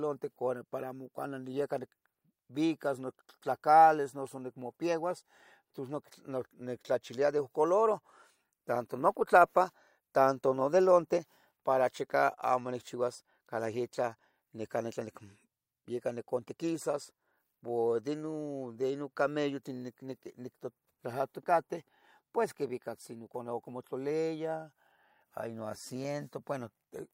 adilante cuali para cuali niyacan nivicas notlacales noso nicmopeuas nictlachilia de ohcoloroh, tanto nocuitlapah tanto nodelantih para checar amo nicchiuas canah itlah nicantiquisas. De inon cameyoh tlen nic mahmatocateu pues quivicas comotliliya hay noaciento bueno